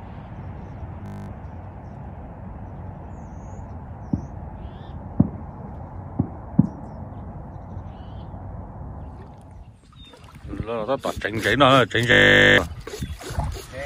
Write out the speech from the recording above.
đó nó toàn chỉnh chỉnh nó chỉnh giá